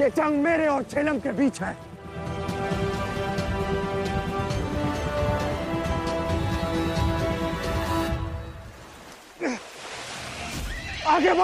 ये जंग मेरे और छेलम के बीच है आगे